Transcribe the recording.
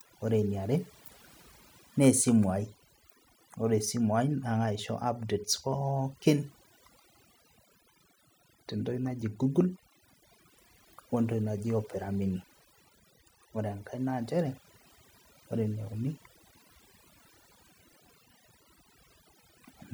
ore eniare nesimu ai ore esimu ai naa kaisho updates pookin tentoki naji google wentoki naji opera mini ore enkae nanchere ore eneuni